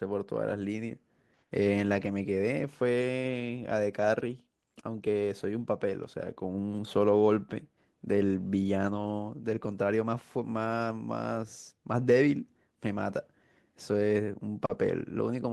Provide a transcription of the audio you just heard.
por todas las líneas. Eh, en la que me quedé fue a de Carry, aunque soy un papel, o sea, con un solo golpe del villano, del contrario más, fu- más, más, más débil, me mata. Eso es un papel, lo único